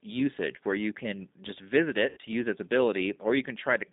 usage, where you can just visit it to use its ability, or you can try to